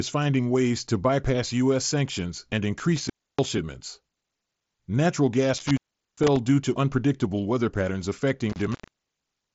is finding ways to bypass U.S. sanctions and increase shipments. Natural gas due to unpredictable weather patterns affecting